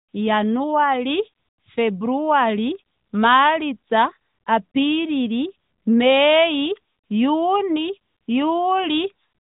January. Februali. Maalitsa. Apilili. May. June, july. Auguste